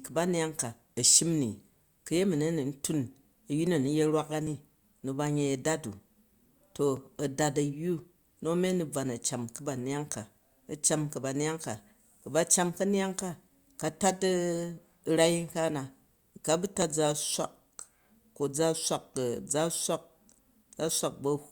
kaba̱neyang ka a̱ shim ni kayemi na nu ntun a̱yin nu a nu̱ yet rwak a ni, nn ba nyei a̱dat a to a̱dat a̱yyu nu a̱mi a̱nu bvan a̱ cam kabaneyang ka, a cam kubaneyang ko, ku̱ ba cam ka̱neyang ka ka tat, u, rai nka na, ku̱ ka bu tat za swak koza swak, za swak za swak bu̱